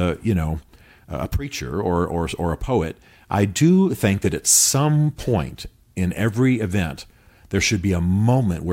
you know, a preacher or, or, or a poet. I do think that at some point in every event, there should be a moment where